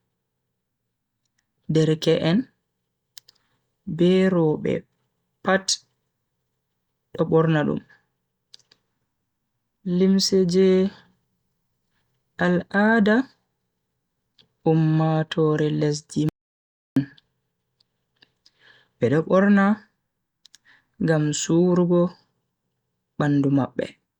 derke en be robe pat do borna dum. limse je al'ada ummatoore lesdi bedo borna ngam surugo bandu mabbe.